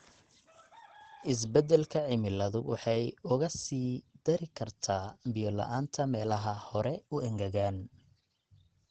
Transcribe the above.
Isbeddelka cimiladu waxay uga sii dari kartaa biyo-la'aanta meelaha hore u engegan.